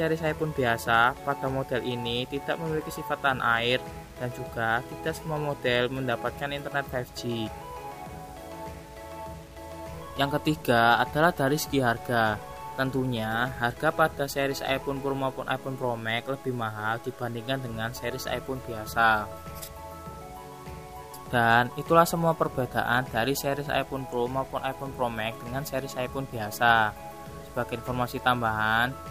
series iPhone biasa pada model ini tidak memiliki sifat tanah air dan juga tidak semua model mendapatkan internet 5G. Yang ketiga adalah dari segi harga. Tentunya, harga pada series iPhone Pro maupun iPhone Pro Max lebih mahal dibandingkan dengan series iPhone biasa. Dan itulah semua perbedaan dari series iPhone Pro maupun iPhone Pro Max dengan series iPhone biasa. Sebagai informasi tambahan,